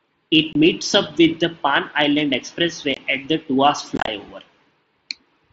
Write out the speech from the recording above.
It meets up with the Pan Island Expressway at the Tuas Flyover.